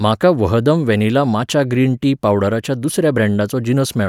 म्हाका वहदम vanilla matcha green tea पावडराच्या दुसऱ्या ब्रँडाचो जिनस मेळ्ळो.